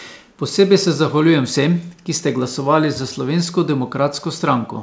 Posebej se zahvaljujem vsem, ki ste glasovali za Slovensko demokratsko stranko.